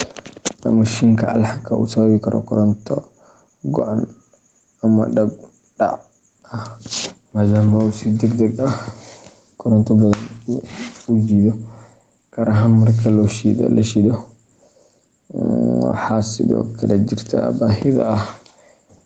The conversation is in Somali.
mashiinka alxanka uu sababi karo koronto go’an ama dab dhac ah, maadaama uu si degdeg ah koronto badan u jiido, gaar ahaan marka la shido. Waxaa sidoo kale jirta baahida ah